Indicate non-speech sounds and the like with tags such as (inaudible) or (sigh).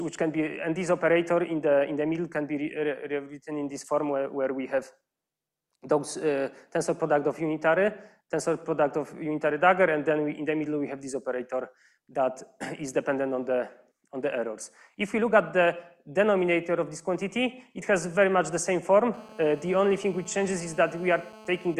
which can be, and this operator in the, in the middle can be rewritten in this form where, where we have those uh, tensor product of unitary, tensor product of unitary dagger, and then we, in the middle we have this operator that (clears throat) is dependent on the, on the errors. If we look at the denominator of this quantity, it has very much the same form. Uh, the only thing which changes is that we are taking the